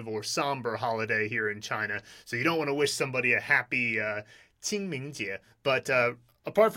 or somber holiday here in China. So you don't want to wish somebody a happy uh, Qingmingjie. But uh, apart